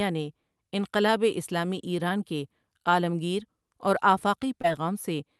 نے انقلاب اسلامی ایران کے عالمگیر اور آفاقی پیغام سے